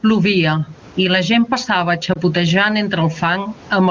Plovia, i la gent passava xapotejant entre el fang, amb